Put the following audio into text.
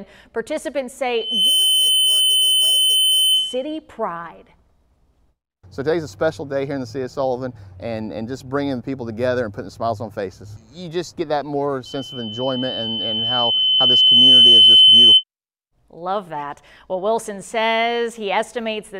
Participants say doing this work is a way to show city pride. So today's a special day here in the city of Sullivan and, and just bringing people together and putting smiles on faces. You just get that more sense of enjoyment and, and how, how this community is just beautiful. Love that. Well, Wilson says he estimates that